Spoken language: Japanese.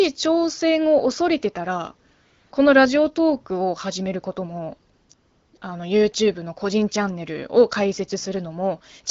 挑戦を恐れてたらこのラジオトークを始めることもあの YouTube の個人チャンネルを開設するのもチ